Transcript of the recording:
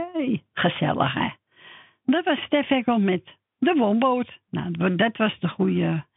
gezellig, hè? Dat was Stef Ekkel met de woonboot. Nou, dat was de goede,